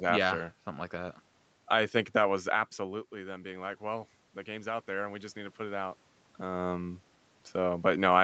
after, yeah, something like that. I think that was absolutely them being like, "Well, the game's out there, and we just need to put it out." Um, so, but no, I